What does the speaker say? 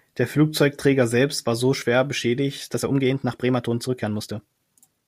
Der Flugzeugträger selbst war so schwer beschädigt, dass er umgehend nach Bremerton zurückkehren musste.